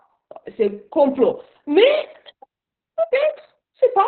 C'est complot. Mais je sais